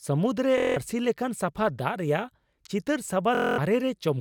ᱥᱟᱹᱢᱩᱫ ᱨᱮ ᱟᱹᱨᱥᱤ ᱞᱮᱠᱟᱱ ᱥᱟᱯᱷᱟ ᱫᱟᱜ ᱨᱮᱭᱟᱜ ᱪᱤᱛᱟᱹᱨ ᱥᱟᱵᱟᱫ ᱵᱟᱦᱚᱨᱮ ᱨᱮ ᱪᱚᱢᱠᱟᱣ